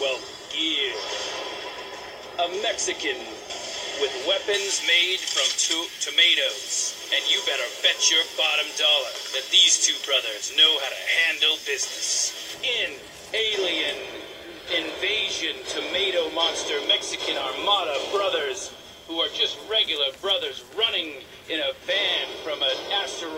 12th gear. A Mexican with weapons made from to tomatoes, and you better bet your bottom dollar that these two brothers know how to handle business. In Alien Invasion Tomatoes monster Mexican Armada brothers who are just regular brothers running in a van from an